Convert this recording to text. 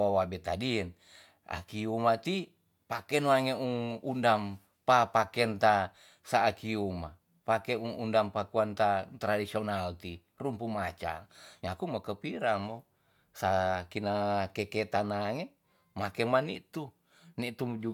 wawa betadin aki uma ti paken wange um undam papa ken ta sa aki uma pake uundam pakuan ta tradisional ti rumpu macam nyaku me kepira mo sa ki na keketan nange make ma nitu ni tu